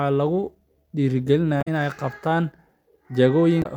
lagu dhiirigelinayaa inay qabtaan jagooyinka